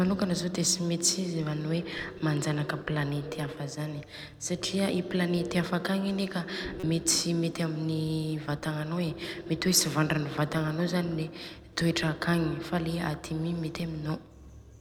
manokana zô de tsy mety si zany eo manjanaka planeta hafa. Satria a i planeta hafa akagny ane ka mety tsy mety amin'ny vatagnanô, mety hoe tsy vandriny i vatagna anô zany le toetra akagny fa le aty mi mety aminô.